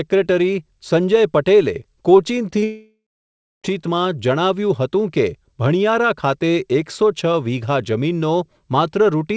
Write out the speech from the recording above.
secretary, Sanjay પટેલે, કોચીનથી વાતચીતમાં, જણાવ્યું હતું કે ભણિયારા ખાતે, એકસો છ વીઘા જમીનનો, માત્ર રૂટિન